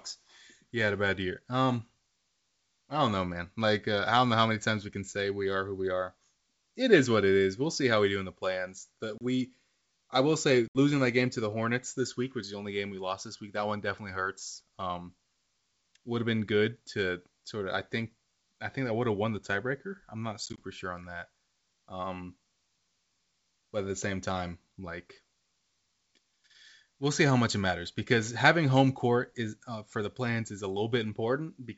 you had a bad year. Um, I don't know, man. Like, uh, I don't know how many times we can say we are who we are it is what it is. We'll see how we do in the plans. That we, I will say, losing that game to the Hornets this week, which is the only game we lost this week, that one definitely hurts. Um, would have been good to sort of. I think, I think that would have won the tiebreaker. I'm not super sure on that. Um, but at the same time, like, we'll see how much it matters because having home court is uh, for the plans is a little bit important